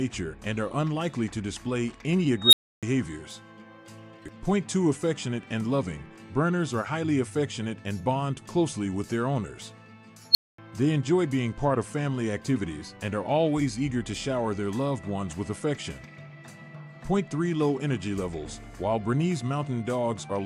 nature and are unlikely to display any behaviors. Point 2 Affectionate and loving. Berners are highly affectionate and bond closely with their owners. They enjoy being part of family activities and are always eager to shower their loved ones with affection. 0.3 low energy levels. While Bernese mountain dogs are